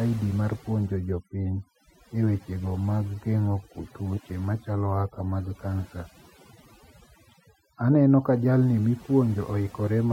saidi mar puonjo jopiny eweche go mag geng'o tuoche machalo kaka kansa. Aneno ka jali be oikore